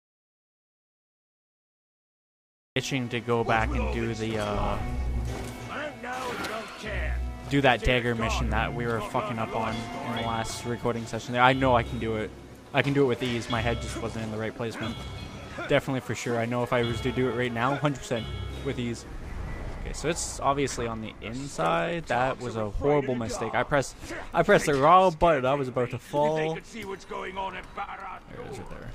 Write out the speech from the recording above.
itching to go back and do the, uh... Do that dagger mission that we were fucking up on in the last recording session. There, I know I can do it. I can do it with ease. My head just wasn't in the right placement. Definitely for sure. I know if I was to do it right now, 100% with ease. Okay, so it's obviously on the inside. That was a horrible mistake. I pressed I pressed the wrong button. I was about to fall. There it is right there.